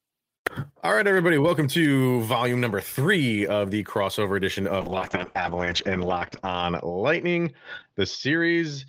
All right, everybody, welcome to volume number three of the crossover edition of Locked On Avalanche and Locked On Lightning. The series